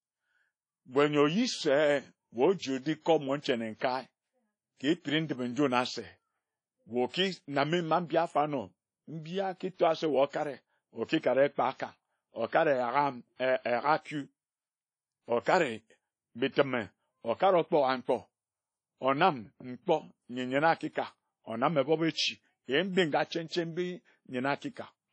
neyor oyi se wae oji ojikor mmon nchane nkae ka ekpini ndipe-nju na se wae okiname ema ambine afanor mbia akitoar se wae okare okikare kpakar okare eyak amim eere eyak aku okare bitime okare okporankpor onam mkpom nyi nyen aikak onam ebobechi eebengha chen chen mbea nyen akika